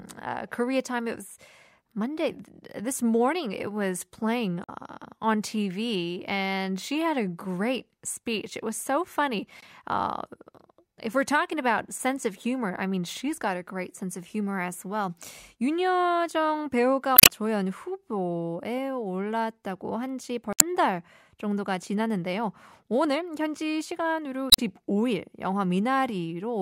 uh, Korea time, it was. Monday, this morning, it was playing on TV, and she had a great speech. It was so funny. Uh, if we're talking about sense of humor, I mean, she's got a great sense of humor as well. 윤여정 배우가 조연 후보에 올랐다고 한지 벌써 한 달 정도가 지났는데요. 오늘 현지 시간으로 25일 영화 미나리로